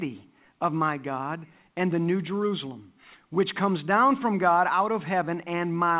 of my God and the new Jerusalem which comes down from God out of heaven and my